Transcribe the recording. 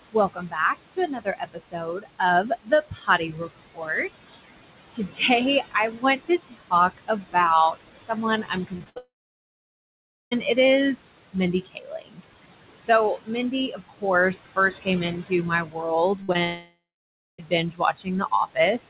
Welcome back to another episode of the Potty Report. Today, I want to talk about someone I'm completely and it is Mindy Kaling. So, Mindy, of course, first came into my world when binge watching The Office.